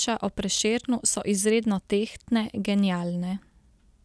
o Prešernu so izredno tehtne, genialne.